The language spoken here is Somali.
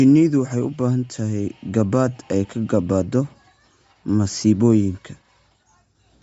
Shinnidu waxay u baahan tahay gabaad ay ka gabbado masiibooyinka.